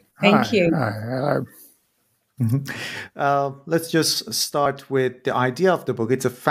Thank hi, you. Hi, Mm-hmm. Uh, let's just start with the idea of the book. It's a